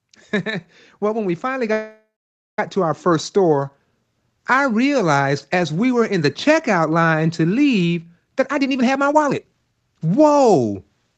well, when we finally got to our first store, I realized as we were in the checkout line to leave that I didn't even have my wallet. Whoa!